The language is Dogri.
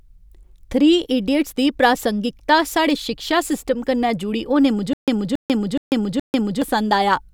थ्री इडियट्स' दी प्रासंगिकता साढ़े शिक्षा सिस्टम कन्नै जुड़ी होने मूजब पसंद आया।